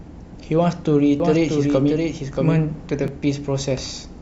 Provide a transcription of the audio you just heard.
he wants to reiterate his commitment to the peace process